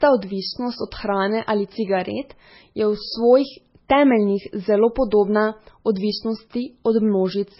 odvisnost od hrane ali cigaret je v svojih temeljih zelo podobna odvisnosti od množic